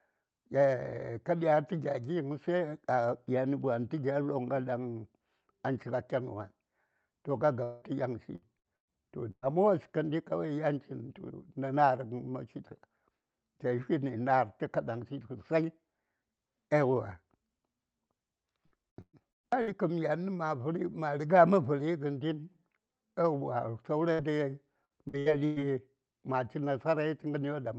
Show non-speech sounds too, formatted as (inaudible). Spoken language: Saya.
(hesitation) ka diya tə gya gin sai a diya nə tə gya longa daŋ ci ŋa ken wan to ka tə yaŋshi to damuwas gəndi yanchintu nə na:r gən ma fi tə mətayi fin na:r tə kadaŋshi sosai eiwa labari kam ma riga mə vəri kəndi yauwa saura dai mə yeli ma chi nasarai tə gəryo ɗaŋ